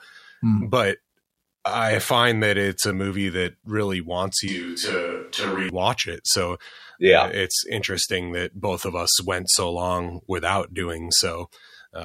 Mm. But I find that it's a movie that really wants you to to rewatch it. So yeah, uh, it's interesting that both of us went so long without doing so